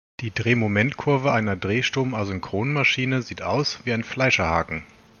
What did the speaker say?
Die Drehmomentkurve einer Drehstrom-Asynchronmaschine sieht aus wie ein Fleischerhaken.